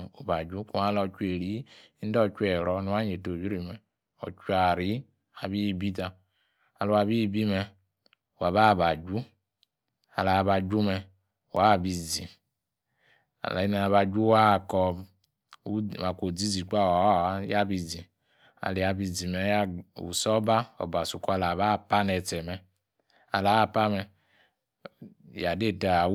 obaju. Kan ala’ otua ari abi bita Aluaibime waba ba juw. ala'bajume, wa ba bizi ali naba juu waa’ akor makwo zizi haa. ha. yabizi, aliabizime wu suba’ obasuku